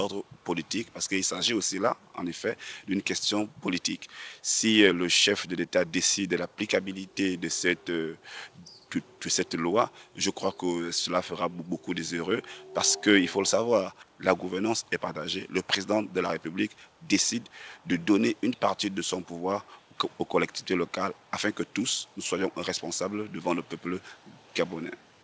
d'ordre politique, parce qu'il s'agit aussi là, en effet, d'une question politique. Si euh, le chef de l'État décide de l'applicabilité de cette euh, de cette loi, je crois que cela fera beaucoup de heureux parce qu'il faut le savoir, la gouvernance est partagée. Le président de la République décide de donner une partie de son pouvoir aux collectivités locales afin que tous nous soyons responsables devant le peuple gabonais.